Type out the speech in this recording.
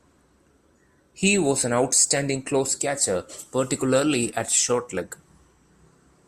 He was an outstanding close catcher, particularly at short leg.